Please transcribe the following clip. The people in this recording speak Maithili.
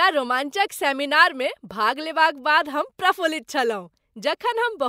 रोमांचक सेमिनारमे भाग लेबाक बाद हम प्रफुल्लित छलहुं जखन हम